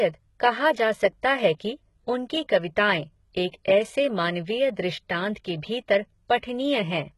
कहा जा सकता है कि, उनकी कविताएँ, एक ऐसे मानवीय दृष्टान्त के भीतर, पठनीय हैं